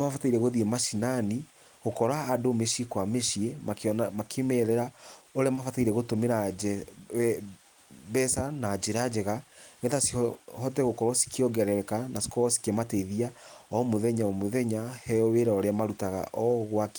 mabatairie gũthiĩ macinani, gũkora andũ mũciĩ kwa mũciĩ makĩmerĩra ũrĩa mabatairie gũtũmĩra mbeca na njĩra njega nĩgetha cihote gũkorwo cikĩongerereka na cikorwo cikĩmateithia o mũthenya o mũthenya , he wĩra ũrĩa marutaga o gwakia